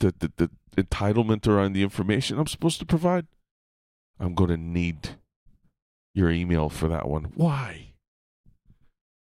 the, the, the entitlement around the information I'm supposed to provide. I'm going to need your email for that one. Why?